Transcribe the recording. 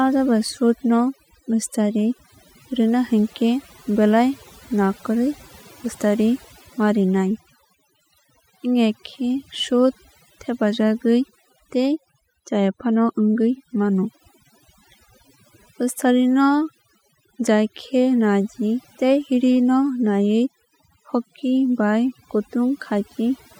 trouser ba shoot no staree rina hinkhe belai naikolwui staree ma rinai ongya jhe shoot thepjagwui tei chaya fano ongui mano. Staree no jaikhe naidi tei ree no naiui hoki bai kutung khaidi